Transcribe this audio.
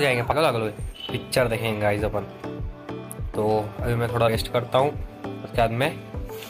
जाएंगे पागल अगल पिक्चर देखेंगे गाइज अपन तो अभी मैं थोड़ा रेस्ट करता हूँ उसके बाद मैं